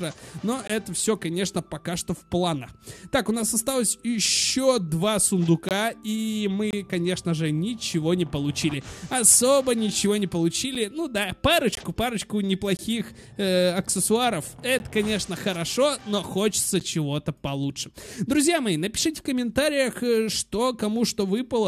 Но это все, конечно, пока что в планах. Так, у нас осталось еще еще два сундука, и мы, конечно же, ничего не получили. Особо ничего не получили. Ну да, парочку, парочку неплохих э, аксессуаров. Это, конечно, хорошо, но хочется чего-то получше. Друзья мои, напишите в комментариях, э, что кому что выпало,